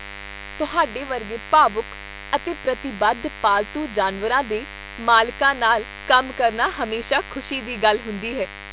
ਤੁਹਾਡੇ ਵਰਗੇ ਭਾਵੁਕ ਅਤੇ ਪ੍ਰਤੀਬੱਧ ਪਾਲਤੂ ਜਾਨਵਰਾਂ ਦੇ ਮਾਲਕਾਂ ਨਾਲ ਕੰਮ ਕਰਨਾ ਹਮੇਸ਼ਾ ਖੁਸ਼ੀ ਦੀ ਗੱਲ ਹੁੰਦੀ ਹੈ।